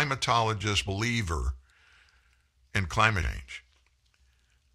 climatologist believer in climate change.